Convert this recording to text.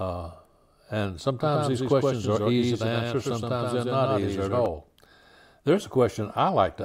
uh, and sometimes these questions are easy to answer, sometimes they're not easy at all. There's a question I like to